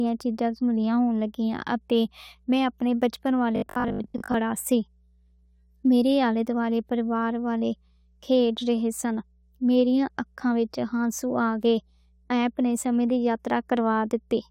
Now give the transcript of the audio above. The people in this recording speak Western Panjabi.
دیاں چیزاں بدل گئیاں، ایہ میں اپنے بچپن والے گھر وچ کھڑا ساں۔ میرے اردگرد پریوار والے کھیل رہے سن۔ میری آنکھاں وچ جیہا سو اگیا، ایہ منہوں یاترا کروا کے دکھ دے۔